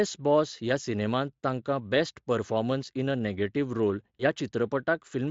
boss ह्या सिनेमांत ताका 'best performance in a negative role' ह्या चित्रपटाक